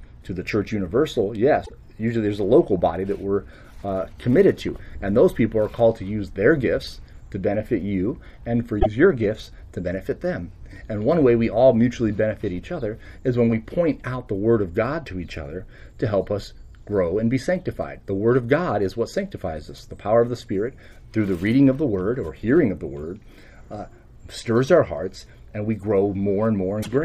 to the church universal, yes, usually there's a local body that we're uh, committed to, and those people are called to use their gifts to benefit you and for use your gifts to benefit them. And one way we all mutually benefit each other is when we point out the Word of God to each other to help us grow and be sanctified. The Word of God is what sanctifies us. The power of the Spirit, through the reading of the Word or hearing of the Word, uh, stirs our hearts and we grow more and more